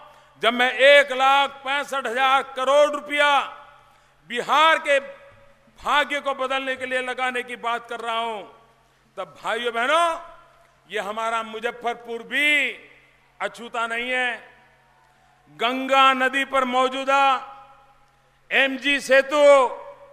जब मैं एक लाख पैंसठ हजार करोड़ रुपया बिहार के भाग्य को बदलने के लिए लगाने की बात कर रहा हूं तब भाइयों बहनों ये हमारा मुजफ्फरपुर भी अछूता नहीं है गंगा नदी पर मौजूदा एमजी सेतु